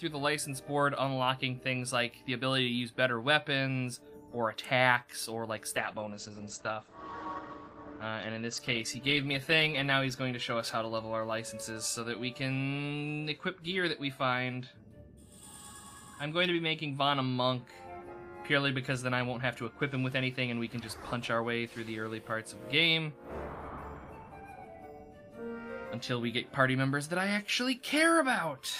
through the license board unlocking things like the ability to use better weapons or attacks or like stat bonuses and stuff. Uh, and in this case, he gave me a thing, and now he's going to show us how to level our licenses so that we can equip gear that we find. I'm going to be making Vaan a monk purely because then I won't have to equip him with anything and we can just punch our way through the early parts of the game. Until we get party members that I actually care about.